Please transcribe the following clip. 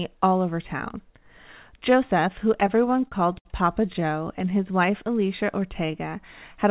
all over town. Joseph, who everyone called Papa Joe, and his wife Alicia Ortega had